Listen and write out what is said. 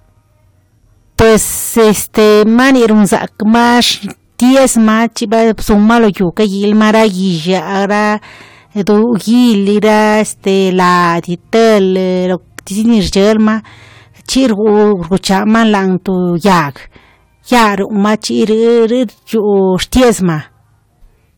Pues este manironzak max ties mach mabzon maloyoguə yelmarayiya aradokilirast ela chitəlguirmechmaꞌa chirgoꞌ gochaꞌmalanto yag, yaroꞌo machireꞌe chortiesmaꞌ,